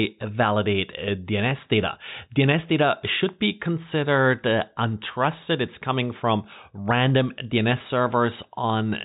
validate uh, DNS data. DNS data should be considered uh, untrusted. It's coming from random DNS servers on